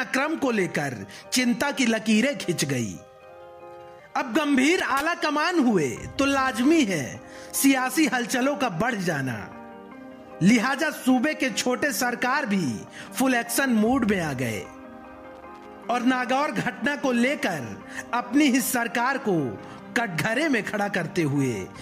को लेकर चिंता की लकीरें खिंच गई अब गंभीर आला कमान हुए तो लाजमी है सियासी हलचलों का बढ़ जाना लिहाजा सूबे के छोटे सरकार भी फुल एक्शन मूड में आ गए और नागौर घटना को लेकर अपनी ही सरकार को कटघरे में खड़ा करते हुए